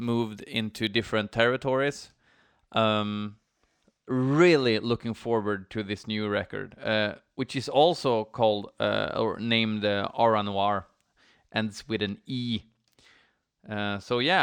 moved into different territories. Um, really looking forward to this new record, uh, which is also called uh, or named uh, Aura Noir, ends with an E. Uh, so yeah,